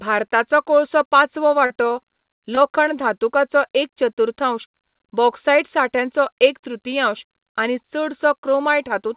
भारताचो कोळसो पांचवो वांटो, लोखण धातुकाचो एक चतुर्थांश, बॉक्सायट सांठ्याचो एक तृतीयांश आनी चडसो क्रोमायट हातूंत